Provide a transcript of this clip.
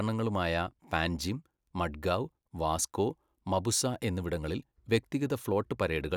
പട്ടണങ്ങളുമായ പാൻജിം, മഡ്ഗാവ്, വാസ്കോ, മപുസ എന്നിവിടങ്ങളിൽ വ്യക്തിഗത ഫ്ലോട്ട് പരേഡുകൾ